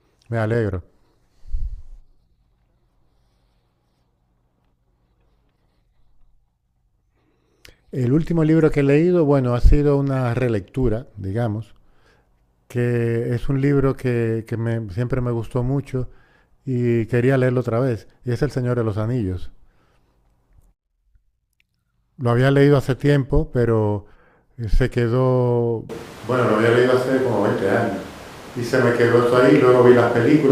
Me alegro. El último libro que he leído, bueno, ha sido una relectura, digamos, que es un libro que, que me- siempre me gustó mucho y quería leerlo otra vez, y es El Señor de los Anillos. Lo había leído hace tiempo, pero se quedó, bueno, lo había leído hace como 20 años y se me quedó eso ahí, luego vi las películas